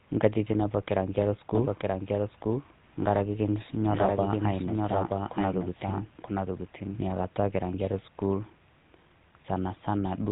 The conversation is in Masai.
nkatitin apa kira nkera e sukuul tenkaraki kinyorr apa ainosa kuna tokitin nakata kira nkera e sukuul sanasana duo